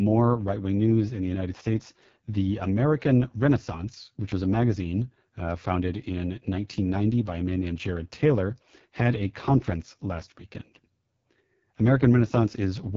more right wing news in the United States, the American Renaissance, which was a magazine uh, founded in 1990 by a man named Jared Taylor, had a conference last weekend. American Renaissance is what